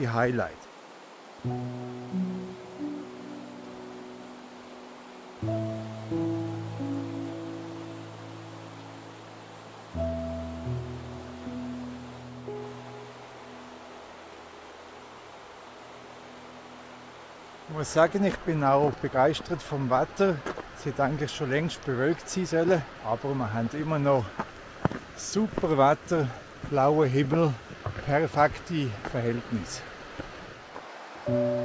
Highlight. muss sagen, ich bin auch begeistert vom Wetter. Es hätte eigentlich schon längst bewölkt sein sollen, aber wir haben immer noch super Wetter, blauer Himmel, perfekte Verhältnisse.